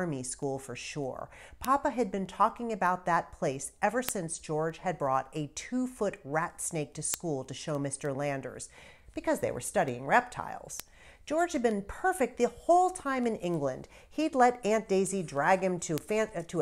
army school for sure. Papa had been talking about that place ever since George had brought a two foot rat snake to school to show Mr. Landers, because they were studying reptiles. George had been perfect the whole time in England. He'd let Aunt Daisy drag him to, uh, to